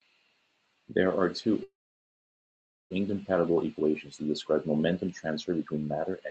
There are two incompatible equations to describe momentum transfer between matter